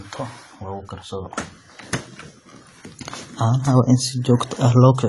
koronto lagu karsado. Caanaha waa in si joogto ah loo